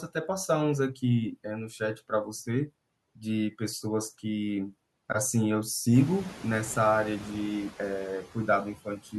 até passar uns aqui eh, no chat para você de pessoas que assim eu sigo nessa área de eh, cuidado infantil